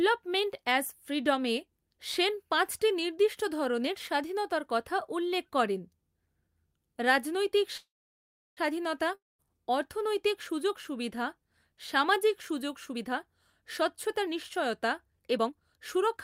‘development as ফ্রিডম’এ সেন পাঁচটি নির্দিষ্ট ধরনের স্বাধীনতার কথা উল্লেখ করেন, রাজনৈতিক স্বাধীনতা, অর্থনৈতিক সুযোগ সুবিধা, সামাজিক সুযোগ সুবিধা, স্বচ্ছতার নিশ্চয়তা এবং সুরক্ষামূলক